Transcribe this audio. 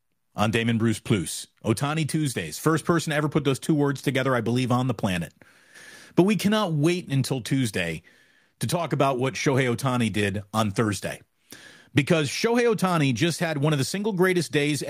on Damon Bruce Plus. Ohtani Tuesdays, first person to ever put those two words together, I believe, on the planet. But we cannot wait until Tuesday to talk about what Shohei Ohtani did on Thursday. Because Shohei Ohtani just had one of the single greatest days